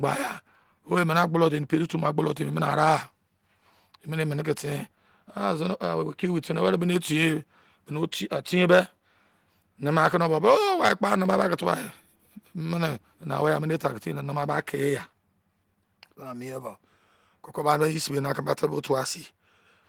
gba ya oh mene agbolo do ni pere timi agbolo tin mini emene areai? Amene emene ke ten ah zine akiwe ten ne were mene tie te be ah were kpa-kpa no ke tuwa mene nana were emene ta ke mise nana ba ke ya mira mien bo koko me na sibe tebe tuwa sin